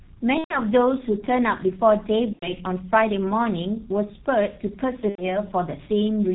many of those who turned up before daybreak on Friday morning was spurred to persevere for the same